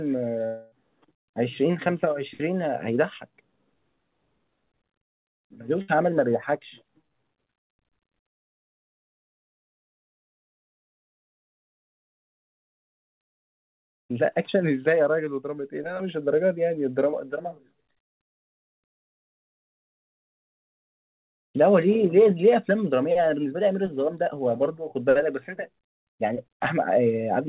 آه، 20 25 هيضحك ملوش عمل ما بيضحكش لا اكشن ازاي يا راجل ودراما ايه لا، انا مش الدرجات دي يعني الدراما الدراما لا هو ليه ليه ليه افلام دراميه يعني بالنسبه لي امير الظلام ده هو برضه خد بالك بس انت يعني احمد آه، عادل